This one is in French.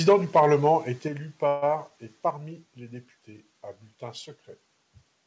du Parlement est élu par et parmi les députés, à bulletin secret.